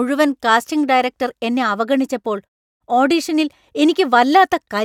മുഴുവൻ casting director എന്നെ അവഗണിച്ചപ്പോൾ ഓഡിഷനിൽ എനിക്ക് വല്ലാത്ത